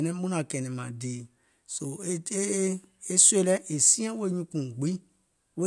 zɛ̀nɛŋ muŋ naȧŋ kɛ̀ɛ̀nɛ̀ŋ mȧŋ dèè, soo e e e sòi lɛɛ̀ siaŋ wèè nyuùŋ kpùuŋ gbiŋ,